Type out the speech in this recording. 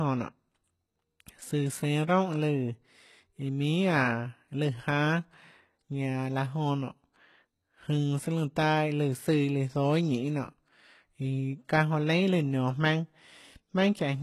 jonã nonê søã sénâ roúnhà lùã iã inhà anå lùã jánâ ñanã laã jonã nonê jønå søã lùnã taâ iã lùã søã iã lùã zóâ iâ ñinê nonê iã çánhã jonã leínà iã nionå jmaønâ jmaønâ çiáhå